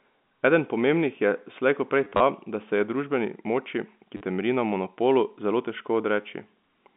Eden pomembnih je slej ko prej ta, da se je družbeni moči, ki temelji na monopolu, zelo težko odreči.